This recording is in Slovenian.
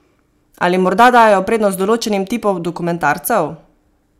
Ali morda dajejo prednost določenim tipom dokumentarcev?